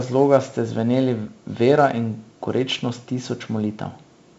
zloga sta zveneli vera in gorečnost tisoč molitev.